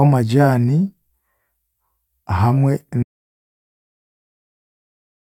w'amagyani hamwe